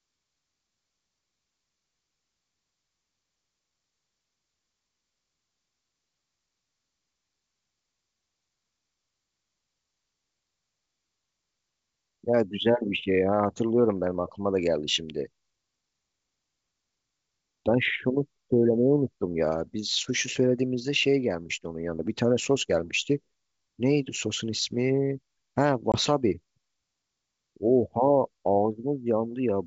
Ya güzel bir şey ya. Hatırlıyorum benim aklıma da geldi şimdi. Ben şunu söylemeyi unuttum ya. Biz sushi söylediğimizde şey gelmişti onun yanında. Bir tane sos gelmişti. Neydi sosun ismi? Ha, wasabi. Oha, ağzımız yandı ya.